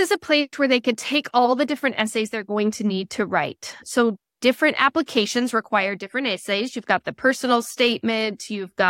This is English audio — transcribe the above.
is a place where they could take all the different essays they're going to need to write. So different applications require different essays. You've got the personal statement, you've